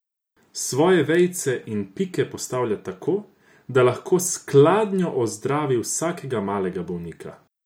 Svoje vejice in pike postavlja tako, da lahko s skladnjo ozdravi vsakega malega bolnika.